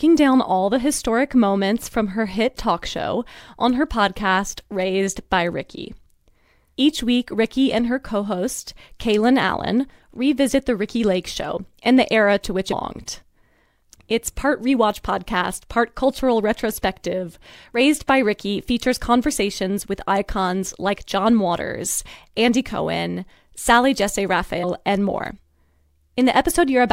down all the historic moments from her hit talk show on her podcast, Raised by Ricki. Each week, Ricki and her co host, Kalen Allen, revisit The Ricki Lake Show and the era to which belonged. It's part rewatch podcast, part cultural retrospective. Raised by Ricki features conversations with icons like John Waters, Andy Cohen, Sally Jessy Raphael, and more. In the episode you're